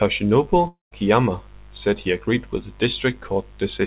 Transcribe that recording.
Toshinobu Akiyama said he agreed with the District Court decision.